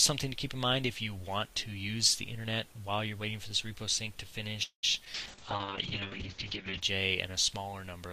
something to keep in mind if you want to use the internet while you're waiting for this repo sync to finish. Uh, you know, you could give it a J and a smaller number